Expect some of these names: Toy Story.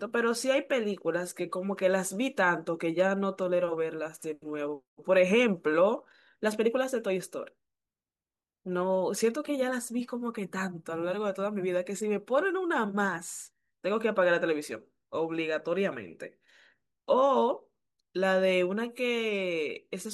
pero sí hay películas que como que las vi tanto que ya no tolero verlas de nuevo. Por ejemplo, las películas de Toy Story. No, siento que ya las vi como que tanto a lo largo de toda mi vida que si me ponen una más, tengo que apagar la televisión, obligatoriamente. O la de una que es de